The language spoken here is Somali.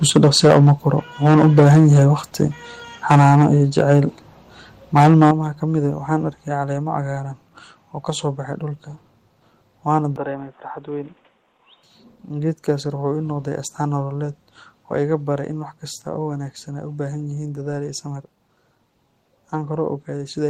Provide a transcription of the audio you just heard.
si dhaqso ah uma koro, wuxuuna u baahan yahay waqti, xannaano iyo jacayl. Maalin maalmaha ka mid ah, waxaan arkay caleemo cagaaran oo ka soo baxay dhulka, waana dareemay farxad weyn. Geedkaas yar wuxuu ii noqday astaan nololeed oo iga baray in wax kasta oo wanaagsan ay u baahan yihiin dadaal iyo samir. Waxaan kaloo ogaaday sida